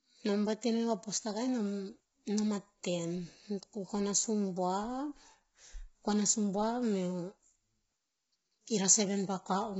Nom pah te nem pah postakah e nom- nom a ten. Kukon a subuar- kukon a subuar meo, ir a seven pa kua